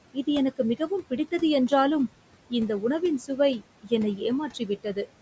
இது எனக்கு மிகவும் பிடித்தது என்றாலும், இந்த உணவின் சுவை என்னை ஏமாற்றிவிட்டது.